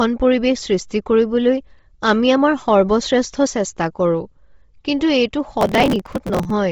পৰিৱেশ সৃষ্টি কৰিবলৈ আমি আমাৰ সৰ্বশ্ৰেষ্ঠ চেষ্টা কৰোঁ, কিন্তু এইটো সদায় নিখুঁত নহয়।